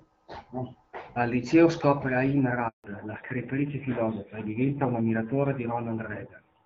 Al liceo scopre Ayn Rand, la scrittrice-filosofa, e diventa un ammiratore di Ronald Reagan.